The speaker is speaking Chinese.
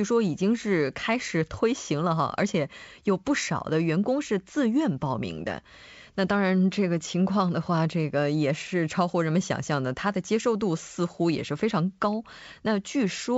说已经是开始推行了哈，而且有不少的员工是自愿报名的。那当然，这个情况的话，这个也是超乎人们想象的，它的接受度似乎也是非常高。那据说